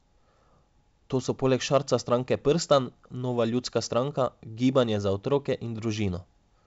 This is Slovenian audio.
To so poleg Šarca stranke Prstan, Nova ljudska stranka, Gibanje za otroke in družino.